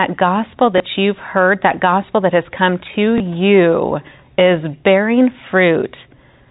that gospel that you've heard, that gospel that has come to you, is bearing fruit